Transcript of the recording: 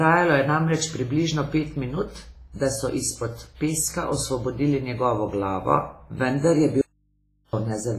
Trajalo je namreč približno pet minut, da so izpod peska osvobodili njegovo glavo, vendar je že v